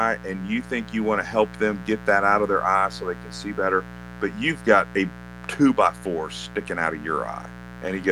and you think you want to help them get that out of their eye so they can see better, but you've got a two by four sticking out of your eye. And he